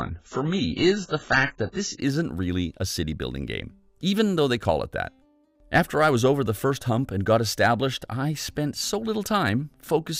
for me is the fact that this isn't really a city building game, even though they call it that. After I was over the first hump and got established, I spent so little time focusing